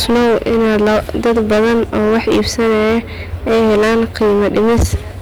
in dad badan oo wax iibsada ay helaan qiimo dhimis